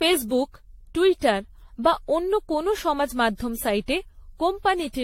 Facebook, Twitter বা অন্য কোনও সমাজ মাধ্যম সাইটে কোম্পানিটির